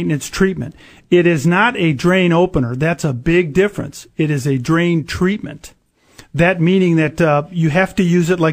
maintenance treatment. It is not a drain opener. That's a big difference. It is a drain treatment that meaning that uh, you have to use it like